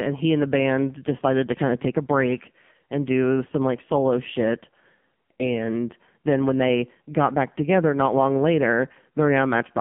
and he and the band decided to kind of take a break and do some like solo shit. And then when they got back together not long later, they're now Matchbox